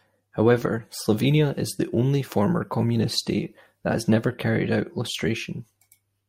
However, Slovenia is the only former Communist state that has never carried out lustration.